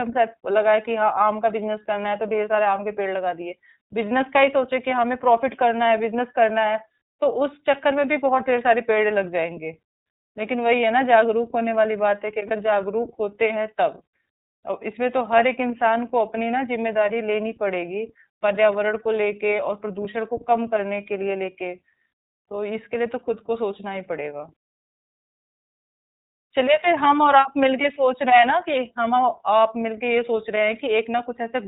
हम शायद लगाए कि हाँ आम का बिजनेस करना है तो ढेर सारे आम के पेड़ लगा दिए बिजनेस का ही सोचे कि हमें प्रॉफिट करना है बिजनेस करना है तो उस चक्कर में भी बहुत ढेर सारे पेड़ लग जाएंगे लेकिन वही है ना जागरूक होने वाली बात है कि अगर जागरूक होते हैं तब अब इसमें तो हर एक इंसान को अपनी ना जिम्मेदारी लेनी पड़ेगी पर्यावरण को लेके और प्रदूषण को कम करने के लिए लेके तो इसके लिए तो खुद को सोचना ही पड़ेगा चलिए फिर हम और आप मिलके सोच रहे हैं ना कि हम और आप मिलके ये सोच रहे हैं कि एक ना कुछ ऐसे